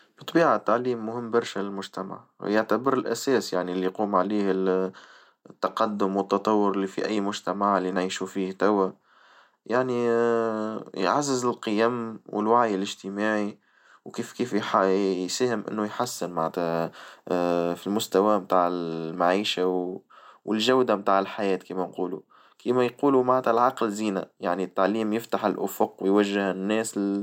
بالطبيعة التعليم مهم برشا للمجتمع، يعتبر الأساس يعني اللي يقوم عليه التقدم والتطور اللي في أي مجتمع اللي نعيشو فيه توا، يعني يعزز القيم والوعي الاجتماعي، وكيف كيف يح- يساهم إنه يحسن معنتا في المستوى متاع المعيشة والجودة متاع الحياة كيما نقولو كيما يقولو معنتا العقل زينة يعني التعليم يفتح الأفق ويوجه الناس